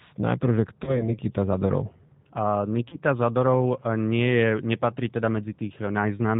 najprv, že kto Nikita Zadorov? Nikita Zadorov e, nie je, nepatrí teda medzi tých najznámejších